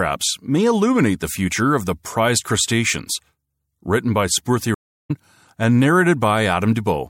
traps may illuminate the future of the prized crustaceans. Written by Spoorthy and narrated by Adam Dubow.